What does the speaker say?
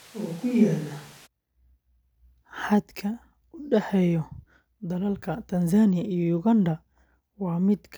oo ku yaalla xadka u dhexeeya dalalka Tanzania iyo Uganda, waa mid